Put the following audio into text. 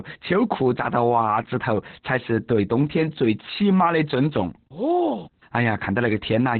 秋裤扎到袜子头，才是对冬天最起码的尊重。”哦，哎呀，看到那个天呐，